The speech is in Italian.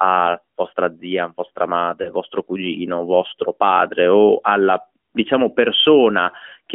a vostra zia, vostra madre, vostro cugino, vostro padre o alla diciamo persona